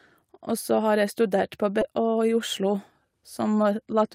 Og så har jeg studert på BI og i Oslo, som